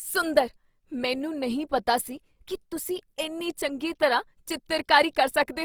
ਸੁੰਦਰ ! ਮੈਨੂੰ ਨਹੀਂ ਪਤਾ ਸੀ ਕੀ ਤੁਸੀਂ ਇੰਨੀ ਚੰਗੀ ਤਰ੍ਹਾਂ ਚਿੱਤਰਕਾਰੀ ਕਰ ਸਕਦੇ